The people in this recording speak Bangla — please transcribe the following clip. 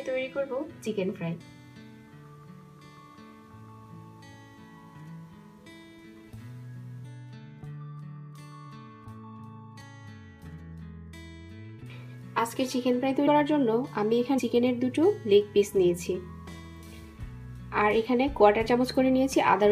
তৈরি করব চিকেন ফ্রাই আজকে চিকেন ফ্রাই তৈরি করার জন্য আমি এখানে চিকেনের দুটো লেগ পিস নিয়েছি আর এখানে কোয়াটার চামচ করে নিয়েছি আদা